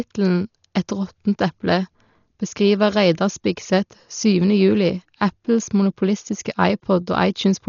tittelen «Et råttent eple» beskriver Reidar Spigseth 7. juli Apples monopolistiske iPod- og